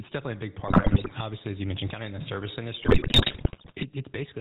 it's definitely a big part. I mean, obviously, as you mentioned, kind of in the service industry, it, it's basically